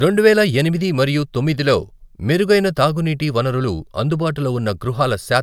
రెండువేల ఎనిమిది మరియు తొమ్మిదిలో మెరుగైన తాగునీటి వనరులు అందుబాటులో ఉన్న గృహాల